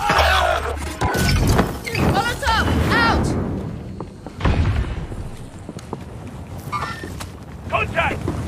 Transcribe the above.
Contact!